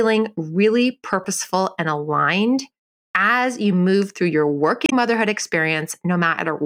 feeling really purposeful and aligned as you move through your working motherhood experience, no matter